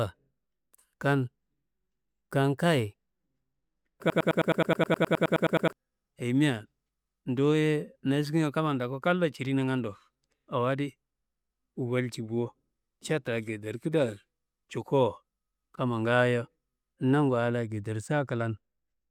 kan kan kayi, kan ayimia duwuye naskinga kam ndoku kallo ciri nangando awo adi walci bo, ca da ngederguda cukowo kamma ngaayo nangu allayi ngederson klan